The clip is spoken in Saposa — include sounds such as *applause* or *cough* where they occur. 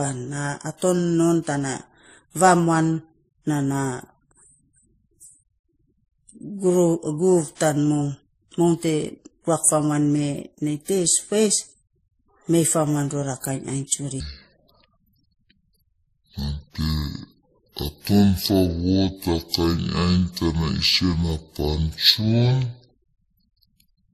fan na atom non tana vamuan nan na *hesitation* guv tan moun. Moun te ruak famuan me nei teis foeis mei famuan ror a kainy ainy tsuri mam te atom favot kainy ainy tana sen na pan tsun.